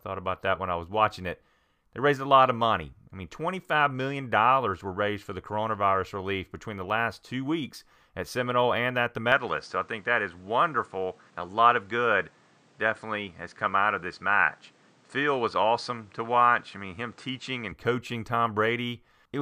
thought about that when I was watching it. They raised a lot of money. I mean, $25 million were raised for the coronavirus relief between the last two weeks at Seminole and at the medalist. So I think that is wonderful. A lot of good definitely has come out of this match. Phil was awesome to watch. I mean, him teaching and coaching Tom Brady, it